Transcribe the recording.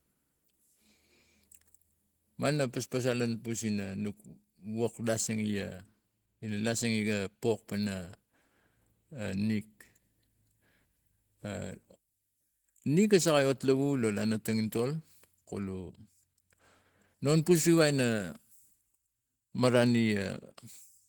mana paspasalan pus ina nok wok lasenge pok pana nik- nik ga sakai hot lau lana tanginton kulunon pusuwai na marani